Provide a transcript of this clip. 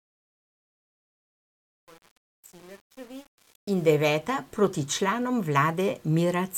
interpelacija proti Kolar Celarčevi in deveta proti članom vlade Mira